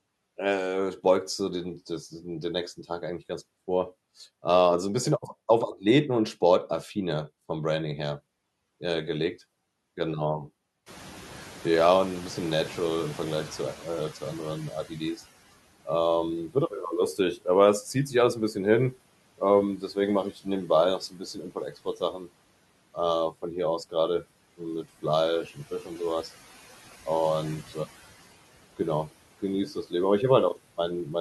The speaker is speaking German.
äh, beugt so den, das, den den nächsten Tag eigentlich ganz gut vor. Äh, also ein bisschen auf, auf Athleten und Sportaffine vom Branding her äh, gelegt. Genau. Ja, und so ein bisschen natural im Vergleich zu, äh, zu anderen RTDs. Ähm, wird auf jeden Fall lustig, aber es zieht sich alles ein bisschen hin. Ähm, deswegen mache ich nebenbei noch so ein bisschen Import-Export-Sachen äh, von hier aus gerade mit Fleisch und Fisch und sowas. Und äh, Genau, genieß das Leben. Aber ich habe halt auch meinen,